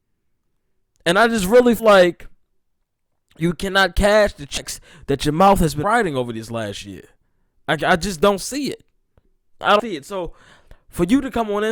And I just really like you cannot cash the checks that your mouth has been writing over this last year. I, I just don't see it. I see it. So for you to come on